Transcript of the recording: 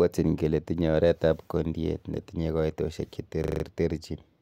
Kibwotyin kele tinye oretab kondiet netinye koitosiek cheterterchin.